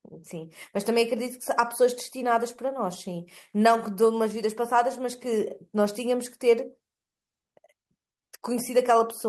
Sim. Mas também acredito que há pessoas destinadas para nós, sim. Não que de umas vidas passadas, mas que nós tínhamos que ter conhecido aquela